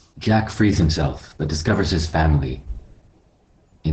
Jack frees himself but discovers his family in a